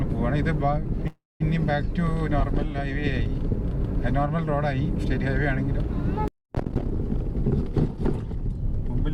പോവുകയാണ് ഇത് പിന്നെയും ബാക്ക് ടു നോർമൽ ഹൈവേ ആയി നോർമൽ റോഡായി സ്റ്റേറ്റ് ഹൈവേ ആണെങ്കിലും മുമ്പിൽ